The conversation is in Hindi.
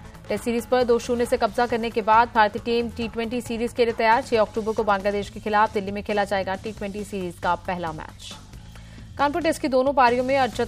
टेस्ट सीरीज पर दो शून्य से कब्जा करने के बाद भारतीय टीम टी ट्वेंटी सीरीज के लिए तैयार छह अक्टूबर को बांग्लादेश के खिलाफ दिल्ली में खेला जाएगा टी ट्वेंटी सीरीज का पहला मैच कानपुर टेस्ट की दोनों पारियों में अर्चा